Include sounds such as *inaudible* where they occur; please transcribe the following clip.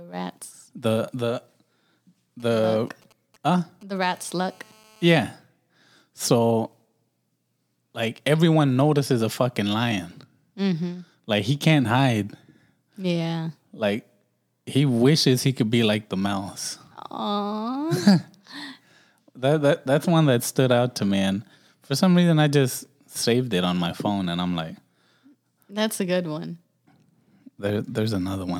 rats the the the luck. Uh, the rat's luck. Yeah. So like everyone notices a fucking lion. Mm-hmm. Like he can't hide. Yeah. Like he wishes he could be like the mouse. Aww. *laughs* that that that's one that stood out to me, and for some reason I just saved it on my phone, and I'm like, that's a good one. There, there's another one.